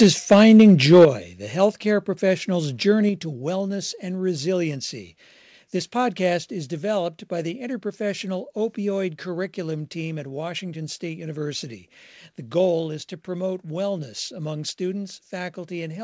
is Finding Joy, the healthcare professional's journey to wellness and resiliency. This podcast is developed by the Interprofessional Opioid Curriculum Team at Washington State University. The goal is to promote wellness among students, faculty, and